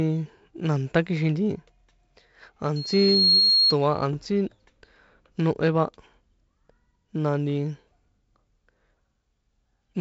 nantá kixin nti a̱ntsí listo va, a̱ntsí nohe va na nti